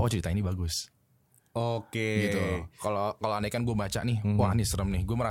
oh cerita ini bagus. Oke. Okay. Gitu. Kalau kalau andai kan gue baca nih, hmm. wah ini serem nih. Gue merasa